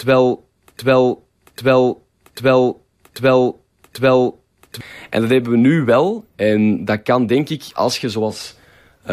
En dat hebben we nu wel. En dat kan, denk ik, als je zoals